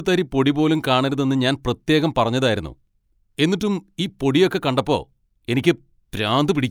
തരി പൊടി പോലും കാണരുതെന്ന് ഞാൻ പ്രത്യേകം പറഞ്ഞതായിരുന്നു. എന്നിട്ടും ഈ പൊടിയൊക്കെ കണ്ടപ്പോൾ എനിക്ക് പ്രാന്ത് പിടിച്ചു.